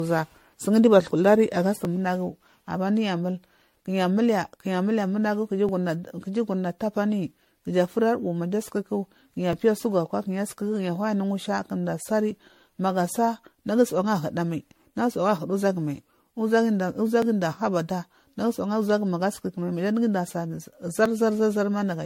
zuzuwa sun giyu wari bathka ulari aga su manage abam dunayi amul ku nayi amuliya kija agura na tapu anuyi kuja afuri ari uwu ku nayi apiya sugur akuwa ku nayi anayi anu ngusha kunda asari magu asari nagu ayi suwa aga huda mai nagu ayi suwa aga huda uzuwaga mai. Azuga inda habada nayu ayi suwa aiya uzuwagu magu maya dugu inda sa zar zar